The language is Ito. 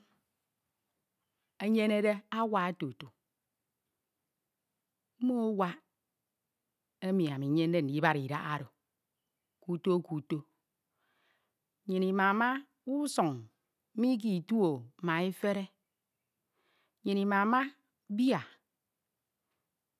enyenede awak tutu, mmo awak emi ami nyende ndibad idaha oro. Nnyin imama usun mi ke itu o ma efere, nnyin imama bia